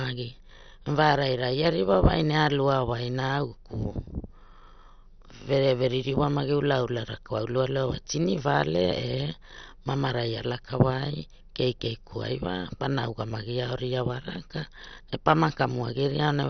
agi vraira ai a ririwa wai ne a alu wai na au geku verere ririwa maki ulaula raka au lualua wa tini vale e mamarai a laka wai keikei kuai wa pana ugamagi auria wa raka ne pana kamu agi ria aonai